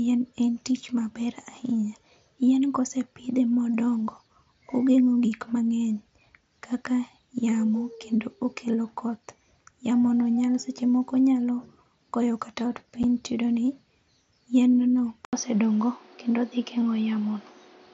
yien en tich maber ahinya. Yien kosepidhe modongo, ogeng'o gik mang'eny kaka yamo kendo okelo koth. Yamono nyalo seche moko nyalo goyo kata ot piny to iyudo ni yien no kosedongo kendo odhi geng'o yamono.